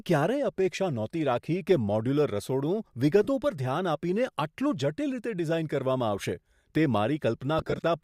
ક્યારેય અપેક્ષા નહોતી રાખી કે મોડ્યુલર રસોડું વિગતો પર ધ્યાન આપીને આટલું જટિલ રીતે ડિઝાઈન કરવામાં આવશે! તે મારી કલ્પના કરતાં